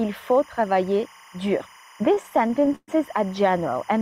Il faut travailler dur. These sentences are general and